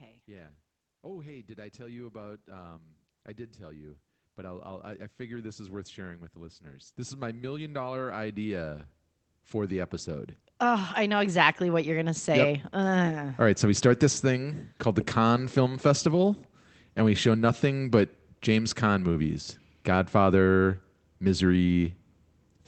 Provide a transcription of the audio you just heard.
Yeah. Oh, hey, did I tell you about? Um, I did tell you, but I'll, I'll I figure this is worth sharing with the listeners. This is my million dollar idea for the episode. Oh, I know exactly what you're gonna say. Yep. All right, so we start this thing called the Cannes Film Festival, and we show nothing but James Caan movies: Godfather, Misery,